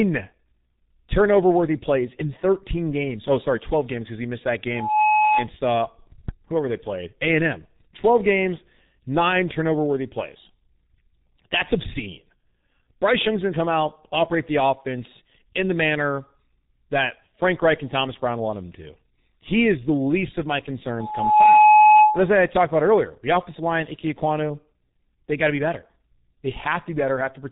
turnover worthy plays in 13 games. Oh, sorry, 12 games because he missed that game against uh, whoever they played, A&M. 12 games, nine turnover worthy plays. That's obscene. Bryce Young's going to come out, operate the offense in the manner that Frank Reich and Thomas Brown want him to. He is the least of my concerns come Sunday. But as I talked about earlier, the offensive line, Ike Ekwonu, they got to be better. They have to be better, have to